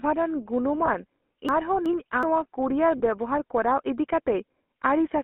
ᱥᱟᱨᱵᱷᱟᱨᱟᱱ ᱜᱩᱱᱢᱟᱱ ᱤᱧ ᱟᱨ ᱦᱚᱸ ᱱᱚᱣᱟ ᱠᱩᱨᱤᱭᱟᱨ ᱵᱮᱣᱦᱟᱨ ᱠᱚᱨᱟᱣ ᱤᱫᱤ ᱠᱟᱛᱮᱭ ᱟᱹᱲᱤᱥ